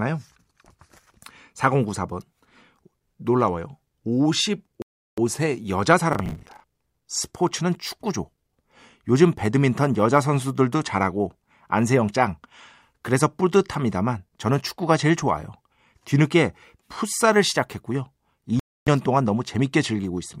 4094번. 놀라워요. 55세 여자 사람입니다. 스포츠는 축구죠. 요즘 배드민턴 여자 선수들도 잘하고 안세영 짱. 그래서 뿌듯합니다만 저는 축구가 제일 좋아요. 뒤늦게 풋살을 시작했고요. 2년 동안 너무 재밌게 즐기고 있습니다.